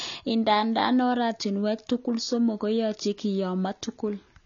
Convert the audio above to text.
Idadan oratinwek tugul somok koyoche kiyomo tugul.